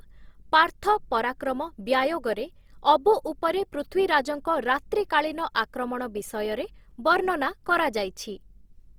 'ପାର୍ଥ-ପରାକ୍ରମ-ବ୍ୟାୟୋଗ'ରେ ଅବୁ ଉପରେ ପୃଥ୍ୱୀରାଜଙ୍କ ରାତ୍ରିକାଳୀନ ଆକ୍ରମଣ ବିଷୟରେ ବର୍ଣ୍ଣନା କରାଯାଇଛି ।